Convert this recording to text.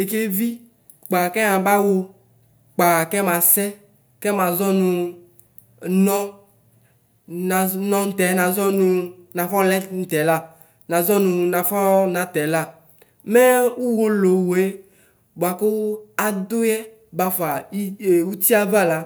ekevi kpa kɛyabawʋ kpa kɛmasɛ kɛmazɔ nʋ nɔ ɲtɛ nazɔ nʋ nafɔlɛ mʋtɛlanazɔ nʋ nafɔ natɛla mɛ ʋwolowʋe bʋakʋ adɔyɛ bafa my ʋtiewa la